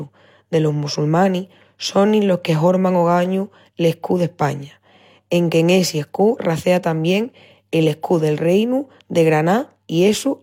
delos mossulmanis sonin los que horman ogañu l'escú d'España. Enque en essi escú racea tamién el escú del reinu de Graná i essu